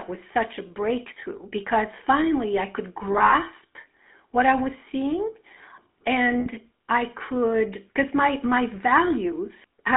was such a breakthrough because finally I could grasp what I was seeing and I could, because my, my values ha-